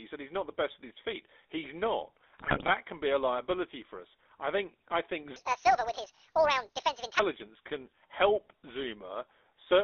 You said he's not the best with his feet. He's not, and that can be a liability for us. I think I think uh, with his all-round defensive intelligence can help Zouma certainly